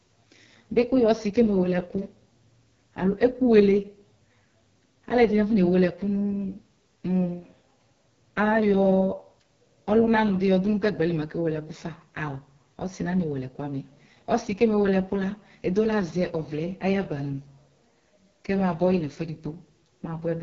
Bɩ kʋ yɛ ɔsi keme wele ekʋ alo ɛiʋ wele alʋ ɛdini akɔne wele ɛiʋ mʋ ayɔ ɔlʋna nʋdi yɔdʋ nʋ gagbali mɛ akewele ɛkʋfa ao ɔsi nanewele ɛkʋ amɛ ɔsi kemewele ɛkʋ la edola zɛ ɔvlɛ ayabanʋ kɛmabɔyi nʋ ɛfʋ edigbo mabʋa